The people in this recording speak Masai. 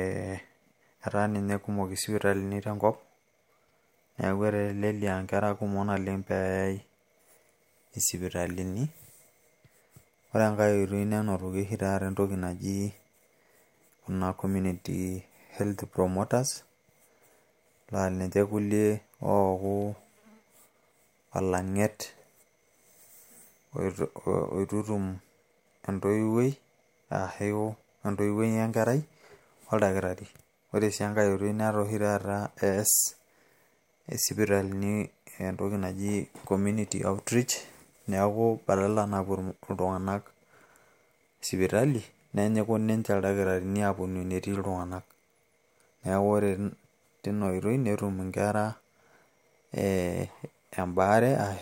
ee etaa ninye kumok isipitalini tenkop neeku etelelia inkera kumok naleng naa peeyai isipitalini ore enkay oitoi nenotoki oshi taata entoki naji kuna community health promoters laa linche kulie ooku olang'et oitutum entoiwuoi ashu entoiwuoi wenkerai oldakitari ore sii enkay oitoi netaa oshi taata ees isipitalini entoki naji community outreach neeku badala napuo iltung'anak sipitali nenyiku ninche ildakitarini aaponu enetii iltung'anak neeku ore tina oitoi netum inkera ee embaare ashu